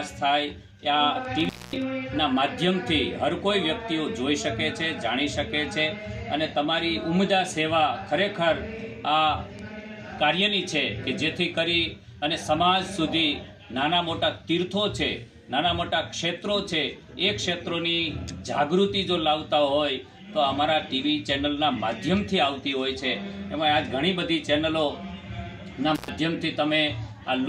થાય આ ટીવીના માધ્યમથી હર કોઈ વ્યક્તિઓ જોઈ શકે છે જાણી શકે છે અને તમારી ઉમદા સેવા ખરેખર આ કાર્યની છે કે જેથી કરી અને સમાજ સુધી નાના મોટા તીર્થો છે નાના મોટા ક્ષેત્રો છે એ ક્ષેત્રોની જાગૃતિ જો લાવતા હોય તો અમારા ટીવી ચેનલના માધ્યમથી આવતી હોય છે એમાં આજ ઘણી બધી ચેનલોના માધ્યમથી તમે આ